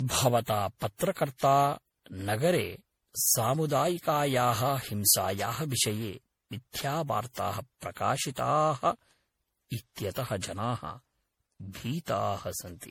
भवता पत्रकर्त्रा नगरे सामुदायिकायाः हिंसायाः विषये मिथ्यावार्ताः प्रकाशिताः इत्यतः जनाः भीताः सन्ति।